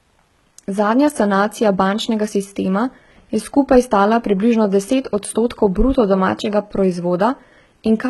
Zadnja sanacija bančnega sistema je skupaj stala približno deset odstotkov bruto domačega proizvoda, in